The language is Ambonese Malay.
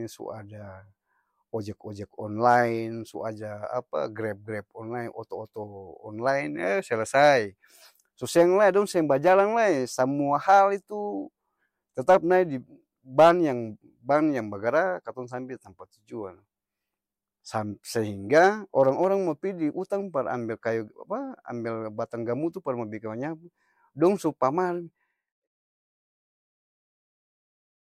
ini su ada ojek-ojek onlaen, su ada apa, greb-greb onlaen, oto-oto onlaen, ee selesai su seng lai, su seng bajalang lae samua hal itu, tetap nae di ban yang ban yang-bagara, katong sampe tampa tujuan sehingga orang-orang mo pi di utang par ambel kayu apa, ambel batang gamutu par mo biking manyapu, dong su pamalas, eh daripada katong mau pigi ambel